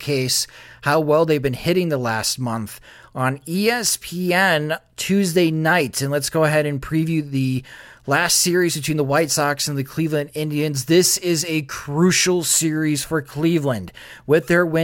showcase how well they've been hitting the last month on ESPN Tuesday night. And let's go ahead and preview the last series between the White Sox and the Cleveland Indians. This is a crucial series for Cleveland. With their win